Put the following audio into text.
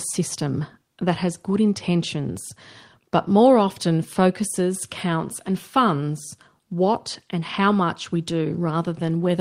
system that has good intentions but more often focuses, counts, and funds what and how much we do rather than whether